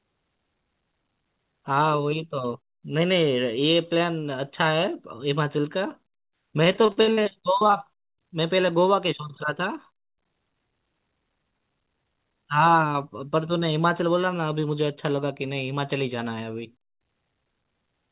हाँ वही तो नहीं नहीं ये प्लान अच्छा है हिमाचल का मैं तो पहले गोवा मैं पहले गोवा के सोच रहा था हाँ प- पर तूने हिमाचल बोला ना अभी मुझे अच्छा लगा कि नहीं हिमाचल ही जाना है अभी